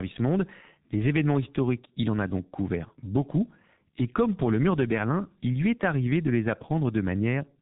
service Monde. Des événements historiques, il en a donc couvert beaucoup. Et comme pour le mur de Berlin, il lui est arrivé de les apprendre de manière